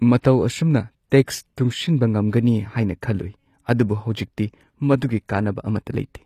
ꯃꯇꯧ ꯑꯁꯨꯝꯅ ꯇꯦꯛꯁ ꯇꯨꯡꯁꯤꯟꯕ ꯉꯝꯒꯅꯤ ꯍꯥꯏꯅ ꯈꯜꯂꯨꯏ, ꯑꯗꯨꯕꯨ ꯍꯧꯖꯤꯛꯇꯤ ꯃꯗꯨꯒꯤ ꯀꯥꯟꯅꯕ ꯑꯃꯠꯇ ꯂꯩꯇꯦ꯫